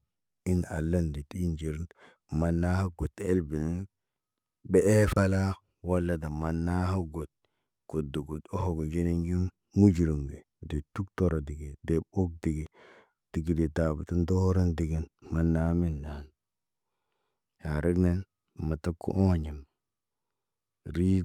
Iŋg hal lan ndə tə iŋg nɟri maanna hag got te elbenn. Be eef allah, wala ga maanna got. Kud dugud oho ga nɟelinɟim, muɟurum ge, de tərup toro dege, de up dege. Tigini dabətə ndooron digin, munaaniy naan. Haarun neen, mataka ooɲon. Rii